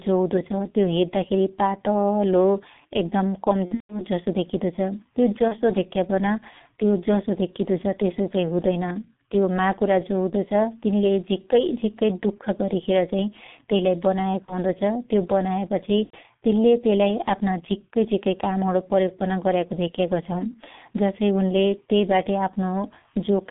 जो हुदो छ त्यो हेद्दा खेरी पातलो एकदम कमजोर जसो देख्खीदो छ । त्यो जसो देख्यापन त्यो जसो देख्खीदो छ त्यसो चाहि हुदैन । त्यो माकुरा जो हुदो छ तिनले झिक्कै झिक्कै दुख गरीखे चाहि त्यइलाइ बनायाको हुदो छ त्यो बनायापछि तिनले त्यइलाई आफ्ना झिक्कै झीक्कै कामउणो प्रयोग पन गर्याको धेक्याको छ । जसै उनले त्यइबाटी आफ्नो जो